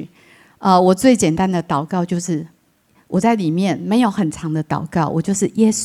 呃，我最简单的祷告就是我在里面没有很长的祷告，我就是耶